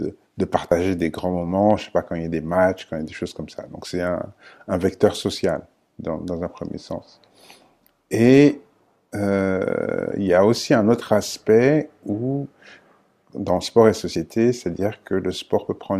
de partager des grands moments, je ne sais pas, quand il y a des matchs, quand il y a des choses comme ça. Donc c'est un, un vecteur social dans, dans un premier sens. Et euh, il y a aussi un autre aspect où, dans sport et société, c'est-à-dire que le sport peut prendre